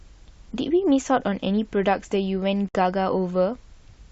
did we miss out any products that you went gaga over